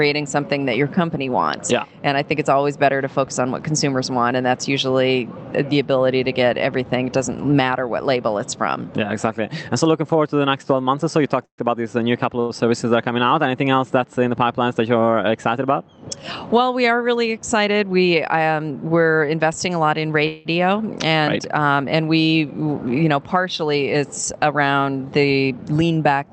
creating something that your company wants? Yeah. And I think it's always better to focus on what consumers want, and that's usually the ability to get everything. It doesn't matter what label it's from. Yeah, exactly. And so looking forward to the next 12 months or so, you talked about these new couple of services that are coming out. Anything else that's in the pipelines that you're excited about? Well, we are really excited. We um, we're investing a lot in radio, and right. um, and we you know partially it's around the lean back